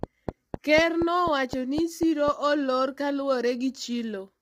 Ker nowacho ni siro olor kaluwore gi chilo